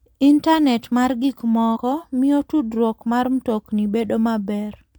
Intanet mar gik moko miyo tudruok mar mtokni bedo maber.